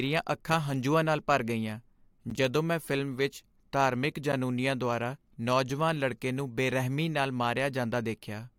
ਮੇਰੀਆਂ ਅੱਖਾਂ ਹੰਝੂਆਂ ਨਾਲ ਭਰ ਗਈਆਂ ਜਦੋਂ ਮੈਂ ਫਿਲਮ ਵਿੱਚ ਧਾਰਮਿਕ ਜਨੂੰਨੀਆਂ ਦੁਆਰਾ ਨੌਜਵਾਨ ਲੜਕੇ ਨੂੰ ਬੇਰਹਿਮੀ ਨਾਲ ਮਾਰਿਆ ਜਾਂਦਾ ਦੇਖਿਆ।